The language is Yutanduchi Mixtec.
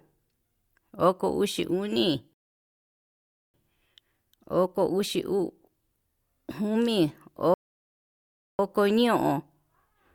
oko uxi oni, oko uxi uu jomi, oko ñeon,